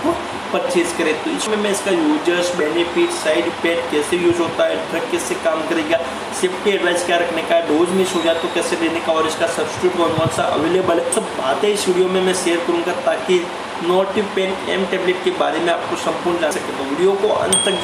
को परचेज करें तो इस में मैं इसका यूजर्स बेनिफिट साइड इफेक्ट कैसे यूज होता है ड्रग कैसे काम करेगा सेफ्टी एडवाइस क्या रखने का डोज मिस हो जाए तो कैसे देने का और इसका सब्सिट्यूट कौन कौन सा अवेलेबल सब बातें इस वीडियो में मैं शेयर करूँगा ताकि नोटिव पेन एम टेबलेट के बारे में आपको संपूर्ण जानकारी सके तो वीडियो को अंत तक